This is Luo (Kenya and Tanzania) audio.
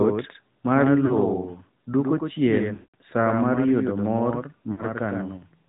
mayot mar lowo dwoko chien saa mar yudo mor kano